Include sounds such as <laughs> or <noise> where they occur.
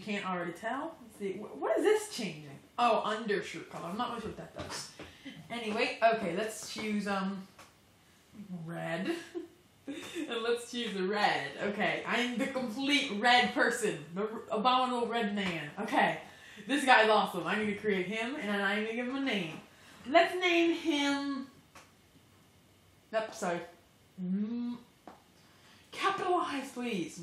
can't already tell, let's see. What is this changing? Oh, undershirt color. I'm not really sure what that does. Anyway, okay, let's choose um red. <laughs> and let's choose a red. Okay, I'm the complete red person, the abominable red man. Okay, this guy's awesome. I need to create him, and I need to give him a name. Let's name him. Nope, sorry. M- capitalize, please.